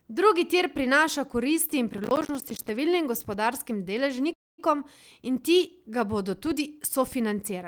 Drugi tir prinaša koristi in priložnosti številnim gospodarskim deležnikom in ti ga bodo tudi sofinancirali.